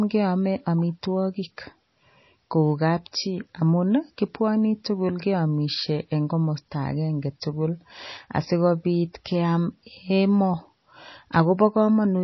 keame amitwokik kou kapchii amun kipwani tugul keamishe eng komosta agenge tugul, asigopit keam emoo akopo komonut